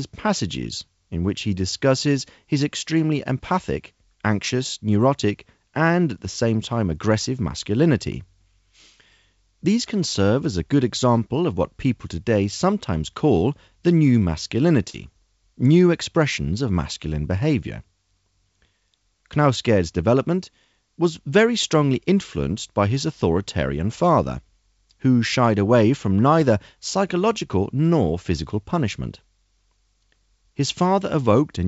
passages in which he discusses his extremely empathic, anxious, neurotic, and at the same time aggressive masculinity. These can serve as a good example of what people today sometimes call the new masculinity, new expressions of masculine behaviour. Knausgaard's development was very strongly influenced by his authoritarian father who shied away from neither psychological nor physical punishment. His father evoked in